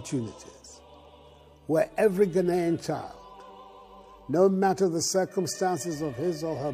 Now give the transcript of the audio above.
opportunities where every Ghanaian child, no matter the circumstances of his or her